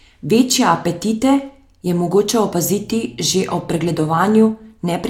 Večje apetite je mogoče opaziti že ob pregledovanju